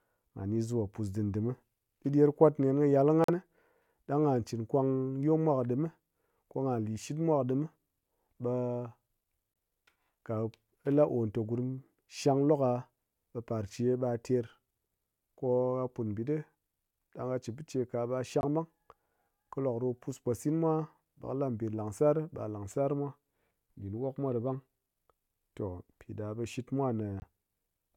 ngha ni zuwa pus dim dim mi ɗiɗer kwat nen kɨ yal kɨ nghani ɗang gha chin kwang yom mwa kɨ ɗimi ɗider kwat nen kɨ yal kɨ nghani ɗang ha chin kwang yom mwa kɨ ɗim mi ko ngha lishitmwa kɨ dim mi ɓe ka kɨ la'o ta gurm shang lok'a ɓe parche ɓa'a ter ko-o ha put mbitɗi ko ha chin mbicheka ɓa ha shang ɓang kɨ lokɗo pus posin mwa ɓe kɨ labi langsar ɓe ha langsarmwa ɗin wokmwa ɗi ɓang to piɗa ɓe shitmwa na